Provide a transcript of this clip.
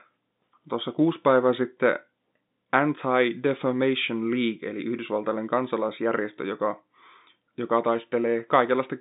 Tuossa kuusi päivää sitten Anti-Defamation League, eli Yhdysvaltain kansalaisjärjestö, joka, joka taistelee kaikenlaista